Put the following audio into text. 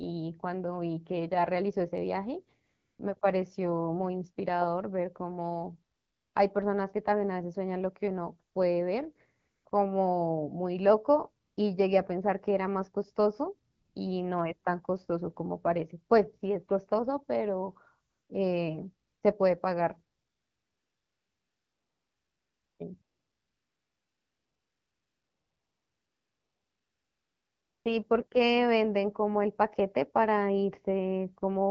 y cuando vi que ella realizó ese viaje, me pareció muy inspirador ver cómo hay personas que también a veces sueñan lo que uno puede ver como muy loco y llegué a pensar que era más costoso y no es tan costoso como parece. Pues sí es costoso, pero eh, se puede pagar. Sí, Sí, porque venden como el paquete para irse como